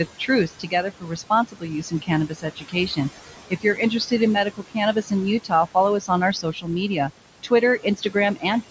with Truce Together for Responsible Use in Cannabis Education. If you're interested in medical cannabis in Utah, follow us on our social media Twitter, Instagram, and